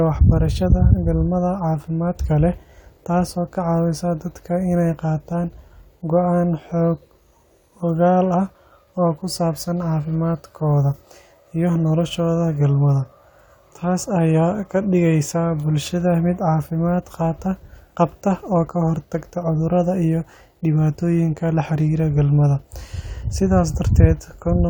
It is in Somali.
waxbarashada galmada caafimaadka leh, taasoo ka caawisa dadka inay qaataan go'aan xog-ogaal ah oo ku saabsan caafimaadkooda iyo noloshooda galmada. Taas ayaa ka dhigaysa bulshada mid caafimaad qabta oo ka hortagta cudurrada iyo dhibaatooyinka la xiriira galmada. Sidaas darteed, kondhomku